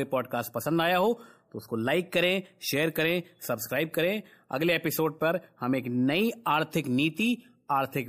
ये पॉडकास्ट पसंद आया हो तो उसको लाइक करें शेयर करें सब्सक्राइब करें अगले एपिसोड पर हम एक नई आर्थिक नीति आर्थिक